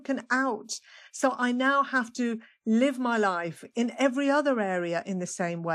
broken out. So I now have to live my life in every other area in the same